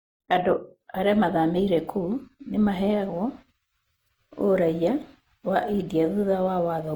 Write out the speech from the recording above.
Andũ arĩa mathamĩire kũu nĩ maheagwo ũraiya wa India thutha wa watho